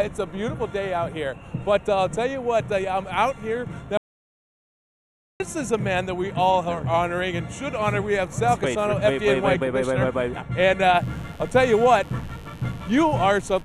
it's a beautiful day out here. But uh, I'll tell you what, uh, I'm out here now. this is a man that we all are honoring and should honor. We have Sal Cassano FDNY wait, wait, Wait, and uh, I'll tell you what, you are something